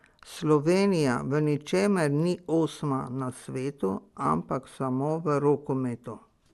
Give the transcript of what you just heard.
Slovenija v ničemer ni osma na svetu, ampak samo v rokometu.